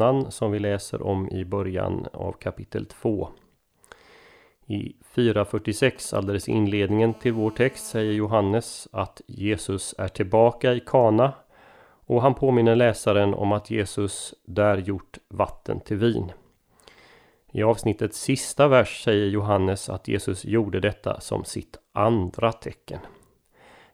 som vi läser om i början av kapitel 2. I 4.46, alldeles i inledningen till vår text, säger Johannes att Jesus är tillbaka i Kana och han påminner läsaren om att Jesus där gjort vatten till vin. I avsnittets sista vers säger Johannes att Jesus gjorde detta som sitt andra tecken.